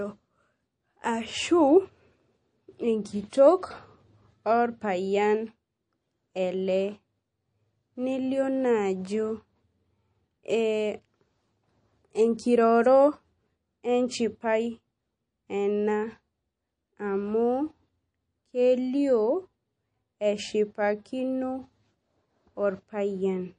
ashu enkitok orpayian nelioo naa ajo enkiroro enchipai ena amu keliuo eshipakino orpayian